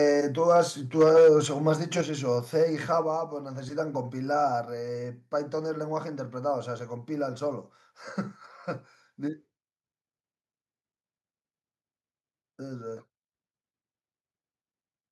ver, eh, tú has, tú has- según me has dicho, es eso. C y Java pues necesitan compilar. eh, Python es lenguaje interpretado, o sea, se compila el solo. Li- eso,